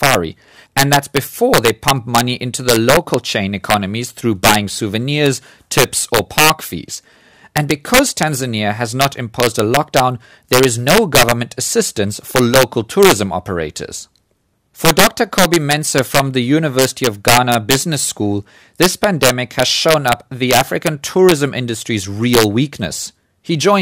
safari. And that's before they pump money into the local chain economies through buying souvenirs, tips, or park fees. And because Tanzania has not imposed a lockdown, there is no government assistance for local tourism operators. For Dr. Kobby Mensah from the University of Ghana Business School, this pandemic has shown up the African tourism industry's real weakness. He joins